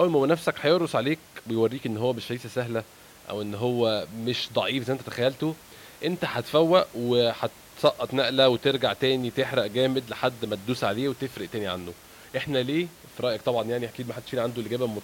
اول ما منافسك هيرقص عليك ويوريك ان هو مش ليس سهله او ان هو مش ضعيف زي انت تخيلته انت هتفوق وهتسقط نقله وترجع تاني تحرق جامد لحد ما تدوس عليه وتفرق تاني عنه احنا ليه في رايك طبعا يعني اكيد ما حدش فينا عنده الاجابه